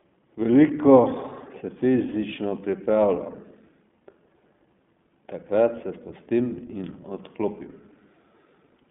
Veliko se fizično pripravljam, takrat se sprostim in odklopim.